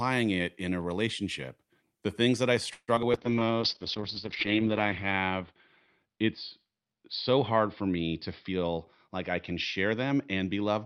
applying it in a relationship. The things that I struggle with the most, the sources of shame that I have, it's so hard for me to feel like I can share them and be loved